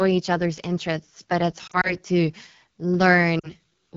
each other's interests, but it's hard to learn